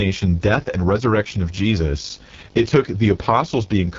death and resurrection of Jesus. It took the apostles being